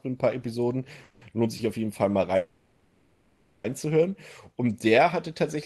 mit ein paar Episoden. Lohnt sich auf jeden Fall mal reinzuhören. Und der hatte tatsächlich